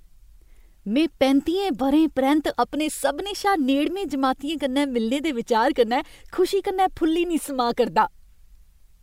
में पैंत्तियें ब'रें परैंत्त अपने सभनें शा नेड़में जमातियें कन्नै मिलने दे विचार कन्नै खुशी कन्नै फुल्ली निं समाऽ करदा।